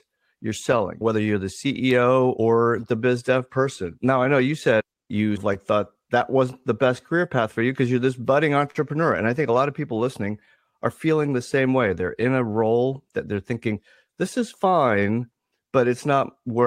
you're selling, whether you're the CEO or the biz dev person. Now, I know you said you like thought that wasn't the best career path for you because you're this budding entrepreneur. And I think a lot of people listening are feeling the same way. They're in a role that they're thinking, this is fine, but it's not where